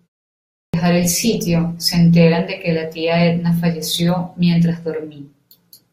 dejar el sitio, se enteran de que la tía Edna falleció mientras dormía.